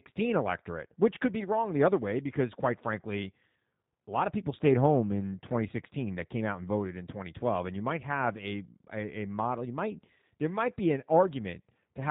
electorate, which could be wrong the other way because, quite frankly, a lot of people stayed home in 2016 that came out and voted in 2012, and you might have a, a, a model. You might there might be an argument to